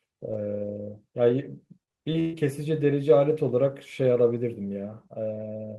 Ee, yani bir kesici delici alet olarak şey alabilirdim ya. Ee,